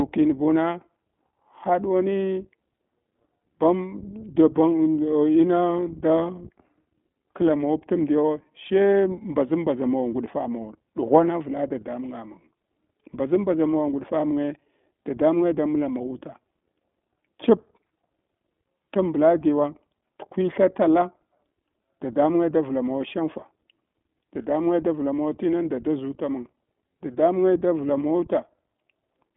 ndʒukin buna hadwani bam dabang ina da klamawa pla mdiyawa she mbaʒan mbaʒamawa nguɗfa mawa ɗughwana vla dadamanga mang mbaʒam mbaʒamawa nguɗfa mange da mlan awuta chip tambla giwang t’ kwitha tala dadamange da vlamawashanfa, dadamange d vlamawa tinung da ʒutamang dadamange da vlamawuta